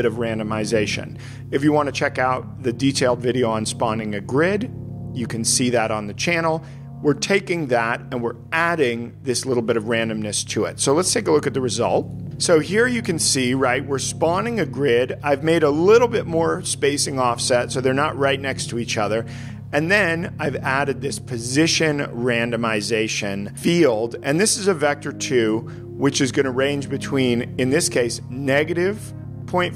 of randomization. If you want to check out the detailed video on spawning a grid, you can see that on the channel. We're taking that and we're adding this little bit of randomness to it. So let's take a look at the result. So here you can see, right, we're spawning a grid. I've made a little bit more spacing offset so they're not right next to each other. And then I've added this position randomization field. And this is a vector two, which is gonna range between, in this case, negative